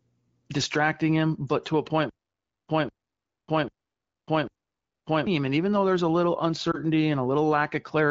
distracting him, but to a point team. And even though there's a little uncertainty and a little lack of clarity